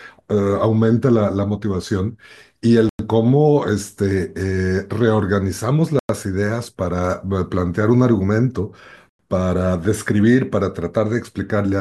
eh, aumenta la, la motivación. Y el cómo este, eh, reorganizamos las ideas para eh, plantear un argumento para describir, para tratar de explicarle a